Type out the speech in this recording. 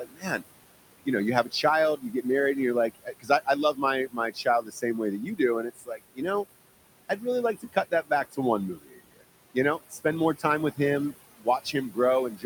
like, man, you know, you have a child, you get married, and you're like, because uh, I, I love my my child the same way that you do, and it's like, you know, I'd really like to cut that back to one movie a year. You know, spend more time with him, watch him grow, enjoy